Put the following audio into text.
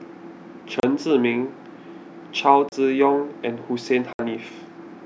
Chen Zhiming Chow Chee Yong and Hussein Haniff